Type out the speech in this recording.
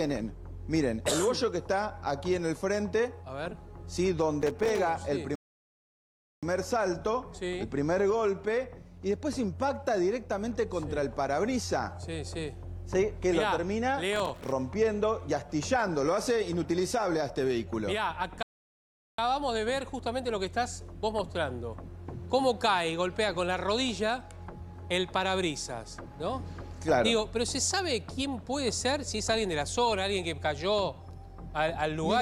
tienen, miren, el bollo que está aquí en el frente. A ver. Sí, donde pega el primer salto, el primer golpe, y después impacta directamente contra el parabrisa. Sí, sí que lo termina rompiendo y astillando. Lo hace inutilizable a este vehículo. Mirá, acabamos de ver justamente lo que estás vos mostrando. Cómo cae, golpea con la rodilla el parabrisas, ¿no? Claro. Digo, pero ¿se sabe quién puede ser? Si es alguien de la zona, alguien que cayó al, al lugar.